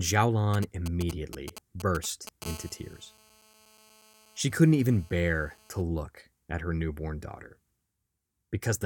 Xiaolan immediately burst into tears. She couldn't even bear to look at her newborn daughter because the